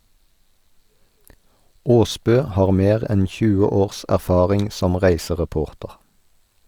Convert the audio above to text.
Aasbø har mer enn 20 års erfaring som reisereporter.